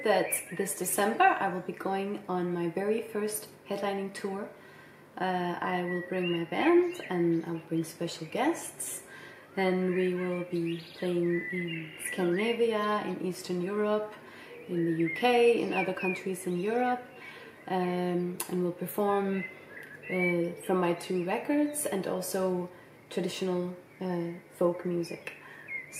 that this December I will be going on my very first headlining tour. Uh, I will bring my band and I will bring special guests and we will be playing in Scandinavia, in Eastern Europe, in the UK, in other countries in Europe um, and we'll perform uh, from my two records and also traditional uh, folk music.